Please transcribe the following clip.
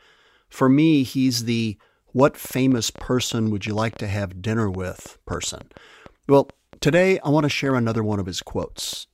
For me, he's the what famous person would you like to have dinner with person. Well, today I want to share another one of his quotes.